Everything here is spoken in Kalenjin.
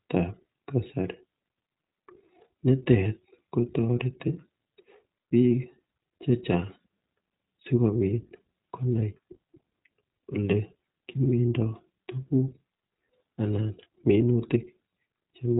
kasari nitet kotoreti bik chechang sikopit konai ole kimindo tukuk anan minutik